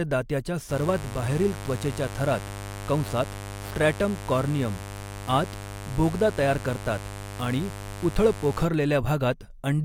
आश्रयदात्याच्या सर्वात बाहेरील त्वचेच्या थरात कंसात स्ट्रॅटम कॉर्नियम आत बोगदा तयार करतात आणि उथळ पोखरलेल्या भागात अंडी